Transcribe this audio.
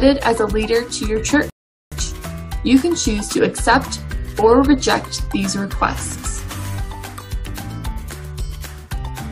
as a leader to your church. You can choose to accept or reject these requests.